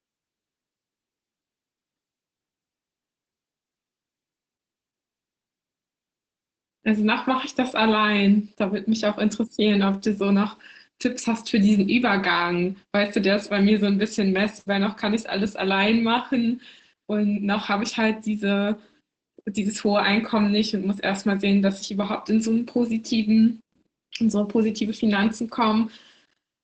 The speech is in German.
Also noch mache ich das allein. Da würde mich auch interessieren, ob du so noch Tipps hast für diesen Übergang. Weißt du, der ist bei mir so ein bisschen Mess, weil noch kann ich alles allein machen und noch habe ich halt diese dieses hohe Einkommen nicht und muss erstmal sehen, dass ich überhaupt in so einen positiven, in so positive Finanzen komme